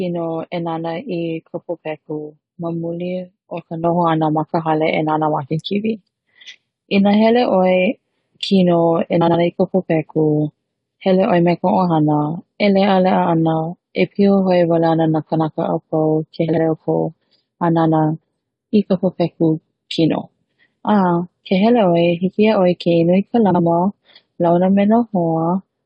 kino e nana i ka pōpeku ma muli o ka noho ana ma ka hale e nānā ma ke kiwi i na hele ʻoe kino e nana i ka pōpeku hele ʻoe me ka ʻohana e leʻaleʻa ana e pīhoihoi wale ana na kanaka a pau ke hele ʻoukou a nana i ka pōpeku kino a ke heleʻ oe hiki iaʻoe ke ʻinu ka lama, launa me na hoa